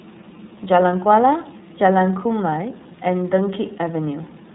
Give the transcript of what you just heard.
Jalan Kuala Jalan Kumia and Dunkirk Avenue